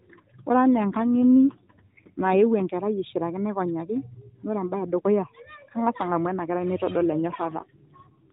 Ore enaa enkangeni naeuo enkerai aishiraki naikonyaki, ore ebae edukuya naa kanngamu naitodol enyorata.